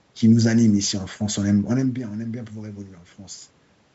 qui nous anime ici en France. On aime, on aime bien, on aime bien pouvoir évoluer en France.